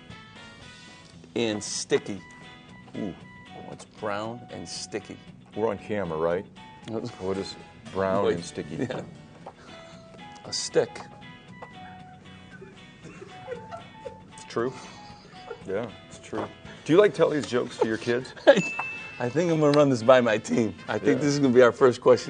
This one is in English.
and sticky? Ooh. It's brown and sticky. We're on camera, right? what is brown Wait. and sticky? Yeah. A stick. It's true. Yeah, it's true. Do you like tell these jokes to your kids? I think I'm gonna run this by my team. I think yeah. this is gonna be our first questionnaire.